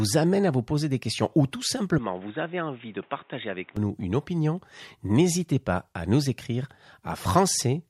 vous amène à vous poser des questions ou tout simplement vous avez envie de partager avec nous une opinion, n'hésitez pas à nous écrire à français